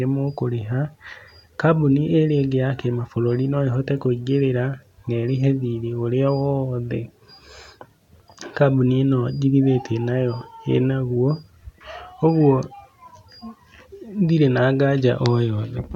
ĩremwo nĩ kũrĩha kambuni ĩrĩa ĩngĩ ya kĩ mabũrũri no ĩhote kũingĩrĩra na ĩrĩhe thiri ũrĩa wothe kambuni ĩno njigithĩtie nayo ĩna guo, ũguo ndirĩ na nganja o yothe.